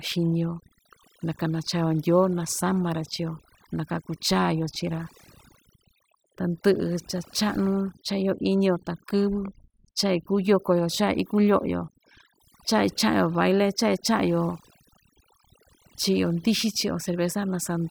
xiñi‑yo na kanachaa‑yo ndyoo naa sama‑ra chii‑yo na kaku chaa‑yo chii‑ra tandɨꞌɨ cha chaꞌnu cha iyo iñi‑yo ta‑kɨvɨ chaa ikiyoko‑yo chaa iku loꞌo‑yo cha ichaꞌan‑yo baile cha ichaꞌa‑yo chiꞌi‑yo ndixi, chiꞌi‑yo cerveza naa